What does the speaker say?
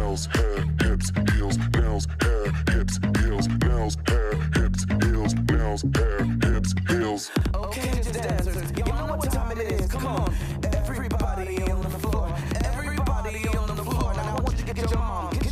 nails, hair, hips, heels, nails, hair, hips, heels, nails, hair, hips, heels, nails, hair, hips, heels. Okay, just dancers, y'all know what time it is. Come on, everybody on the floor, everybody your mom, get